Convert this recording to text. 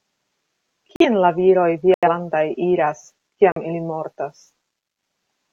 Kien la viroj vialandaj iras, kiam ili mortas?